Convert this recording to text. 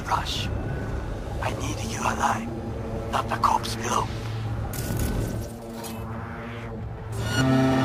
rush. I need you alive, not the corpse below.